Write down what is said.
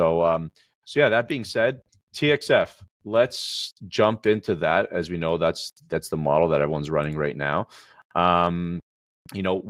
So, um, so yeah. That being said, TXF. Let's jump into that. As we know, that's that's the model that everyone's running right now. Um, you know,